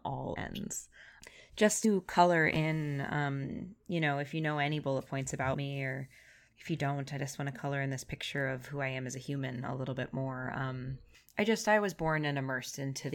all ends. Just to color in, um, you know, if you know any bullet points about me, or if you don't, I just want to color in this picture of who I am as a human a little bit more. Um, I just I was born and immersed into